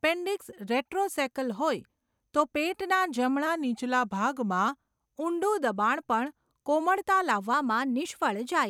appendix retrocaecal હોય તો પેટના જમણા નીચલા ભાગમાં ઊંડું દબાણ પણ કોમળતા લાવવામાં નિષ્ફળ જાય